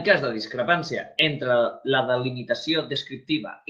cas de discrepància entre la delimitació descriptiva